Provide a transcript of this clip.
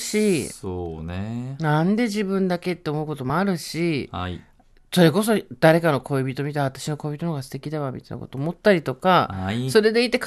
しそう、ね、なんで自分だけって思うこともあるし、はい、それこそ誰かの恋人見た私の恋人の方が素敵だわみたいなこと思ったりとかいそれでいて